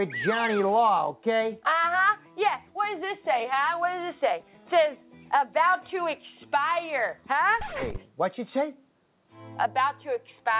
Johnny Law, okay? Uh-huh. Yeah. What does this say, huh? What does this say? It says about to expire, huh? Hey, what'd you say? About to expire?